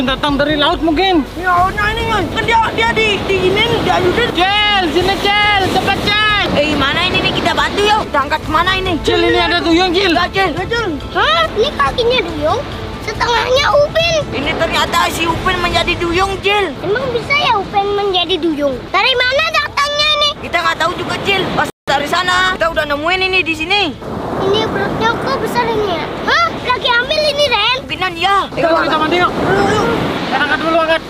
datang dari laut mungkin. Ya, nah ini kan dia dia di di ini dia udah. Cil, sini cil, cepat cil. Eh mana ini nih kita bantu yuk. Kita angkat kemana ini? Cil ini ada duyung cil. Gak cil. Cil. Hah? Ini kakinya duyung setengahnya Upin. Ini ternyata si Upin menjadi duyung, Cil. Emang bisa ya Upin menjadi duyung? Dari mana, kita nggak tahu juga, Cil. Pas dari sana, kita udah nemuin ini di sini. Ini beratnya kok besar ini ya? Hah? Lagi ambil ini, Ren? Mungkinan ya. kita Ayo kita mandi yuk. kita Angkat dulu, angkat.